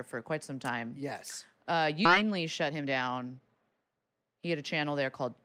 for quite some time. Yes. Uh, YouTube finally shut him down. He had a channel there called